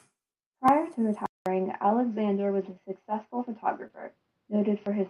Prior to retiring, Alexander was a successful photographer, noted for his